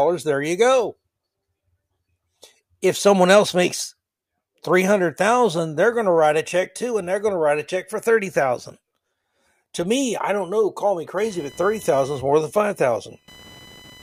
There you go. If someone else makes 300,000, they're going to write a check too and they're going to write a check for 30,000 to me, I don't know, call me crazy, but 30,000 is more than 5,000.